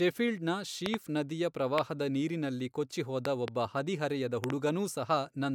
ಶೆಫೀಲ್ಡ್ನ Sheaf ನದಿಯ ಪ್ರವಾಹದ ನೀರಿನಲ್ಲಿ ಕೊಚ್ಚಿಹೋದ ಒಬ್ಬ ಹದಿಹರೆಯದ ಹುಡುಗನೂ ಸಹ